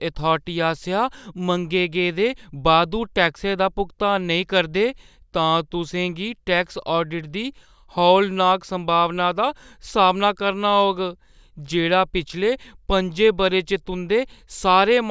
authority आसेआ मंगे गेदे बाद्धू टैक्सै दा भुगतान नेईं करदे, तां तुसें गी टैक्स ऑडिट दी हौलनाक संभावना दा सामना करना होग जेह्ड़ा पिछले पंजे बʼरें च तुंʼदे सारे